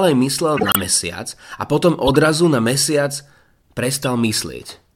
myslel na mesiac a potom odrazu na mesiac prestal myslieť.